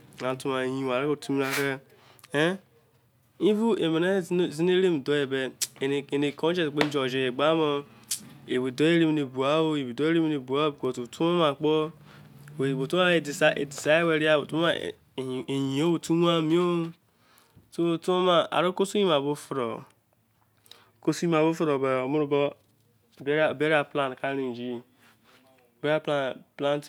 conscinence dominiere ebogha, me tubo ame e fise were ya. eyin o fus mien o. aro. kosun owei mo fedo,, amene ba bumal ka plan yoi ka tode plan